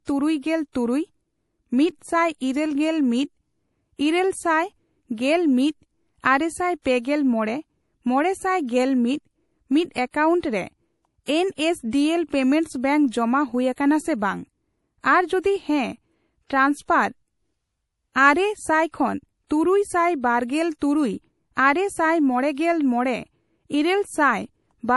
ᱛᱩᱨᱩᱭ ᱜᱮᱞ ᱛᱩᱨᱩᱭ ,ᱢᱤᱛ ᱥᱟᱭ ᱤᱨᱟᱹᱞ ᱜᱮᱞ ᱢᱤᱛ ,ᱤᱨᱟᱹᱞ ᱥᱟᱤ ᱜᱮᱞ ᱢᱤᱛ ,ᱟᱨᱮᱥᱟᱭ ᱯᱮᱜᱮᱞ ᱢᱚᱲᱮ , ᱢᱚᱲᱮ ᱥᱟᱭ ᱜᱮᱞ ᱢᱤᱛ ,ᱢᱤᱛ ᱮᱠᱟᱣᱩᱱᱴ ᱨᱮ ᱮᱱᱮᱥᱰᱤᱮᱞ ᱯᱮᱢᱮᱱᱴᱥ ᱵᱮᱝᱠ ᱡᱚᱢᱟ ᱦᱩᱭ ᱟᱠᱟᱱᱟ ᱥᱮ ᱵᱟᱝ, ᱟᱨ ᱡᱩᱫᱤ ᱦᱮᱸ ᱴᱨᱟᱱᱥᱯᱷᱟᱨ 900 ᱠᱷᱚᱱ ᱛᱩᱨᱩᱭ ᱥᱟᱭ ᱵᱟᱨᱜᱮᱞ ᱛᱩᱨᱩᱭ , ᱟᱨᱮ ᱥᱟᱭ ᱢᱚᱲᱮᱜᱮᱞ ᱢᱚᱲᱮ, ᱤᱨᱟᱹᱞ ᱥᱟᱭ ᱵᱟᱨ